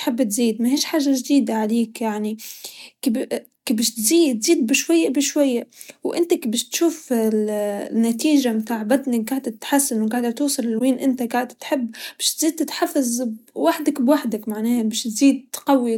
موية كثير، بعد لازم تلعب رياضة سواء أنك بتروح الجيم أو حتى لو إنها تمشاية